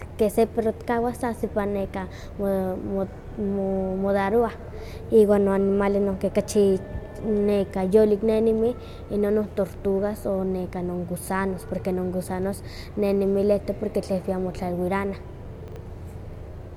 se perro tikahwas sa sipa neka mo mo mudarowa. Iwa noanimales nonke kachi yolik nenemi inon no tortugas o neka non gusanos, porque non gusanos nenemi lelto porque tlenkpia motlalwilanah.